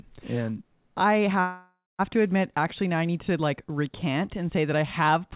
And I have to admit, actually, now I need to like recant and say that I have